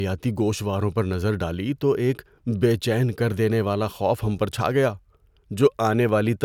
مالیاتی گوشواروں پر نظر ڈالی تو ایک بے چین کر دینے والا خوف ہم پر چھا گیا، جو آنے والی